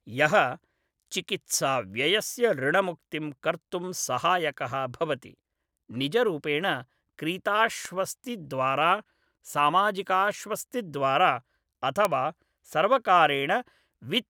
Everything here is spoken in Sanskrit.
यः चिकित्साव्ययस्य ऋणमुक्तिं कर्तुं सहायकः भवति, निजरूपेण क्रीताश्वस्तिद्वारा, सामाजिकाश्वस्तिद्वारा, अथवा सर्वकारेण